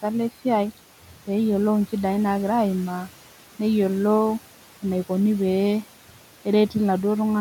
lesiai pee eyiolou inchidai naagira aimaa. neyiolou enaikoni pee ereti oladuoo